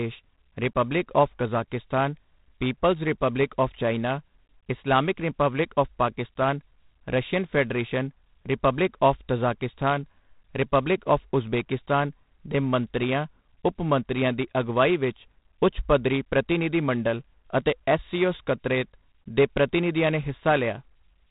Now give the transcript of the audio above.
ਦੇਸ਼, republic of Kazakhstan, people's republic of China, Islamic republic of Pakistan, Russian federation, republic of Tajikistan, republic of Uzbekistan ਦੇ ਮੰਤਰੀਆਂ ਉਪ ਮੰਤਰੀਆਂ ਦੀ ਅਗਵਾਈ ਵਿੱਚ ਉੱਚ ਪੱਧਰੀ ਪ੍ਰਤੀਨਿਧੀ ਮੰਡਲ ਅਤੇ ਐੱਸਸੀਓ ਸਕੱਤਰੇਤ ਦੇ ਪ੍ਰਤੀਨਿਧੀਆਂ ਨੇ ਹਿੱਸਾ ਲਿਆ।